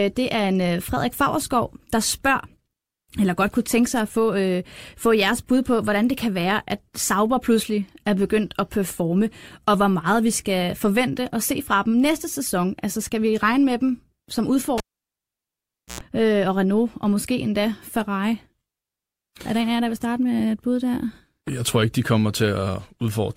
det er en øh, Frederik Fagerskov, der spørger, eller godt kunne tænke sig at få, øh, få jeres bud på, hvordan det kan være, at Sauber pludselig er begyndt at performe, og hvor meget vi skal forvente at se fra dem næste sæson. Altså skal vi regne med dem som udfordrere øh, og Renault, og måske endda Ferrari? Er der en af jer, der vil starte med et bud der? Jeg tror ikke, de kommer til at udfordre